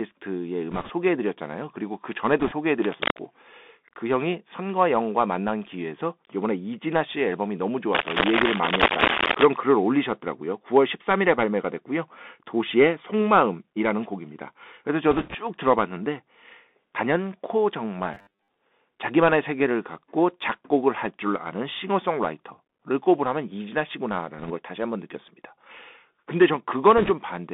아티스트의 음악 소개해드렸잖아요. 그리고 그 전에도 소개해드렸었고 그 형이 선거영과 만난 기회에서 요번에 이진아 씨의 앨범이 너무 좋아서 이 얘기를 많이 했다. 그런 글을 올리셨더라고요. 9월 13일에 발매가 됐고요. 도시의 속마음이라는 곡입니다. 그래서 저도 쭉 들어봤는데 단연코 정말 자기만의 세계를 갖고 작곡을 할 줄 아는 싱어송라이터를 꼽으라면 이진아 씨구나라는 걸 다시 한번 느꼈습니다. 근데 전 그거는 좀 반대예요.